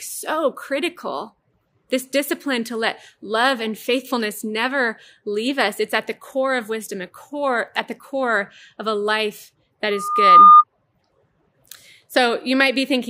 so critical this discipline to let love and faithfulness never leave us. It's at the core of wisdom, a core at the core of a life that is good. So you might be thinking